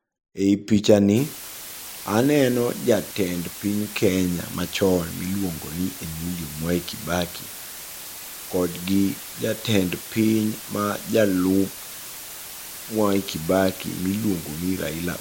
Ei pichani aneno jatend piny Kenya machon miluongoni Emilio Mwai Kibaki, kodgi jatend piny ma jalup Mwai Kibaki miluongoni Raila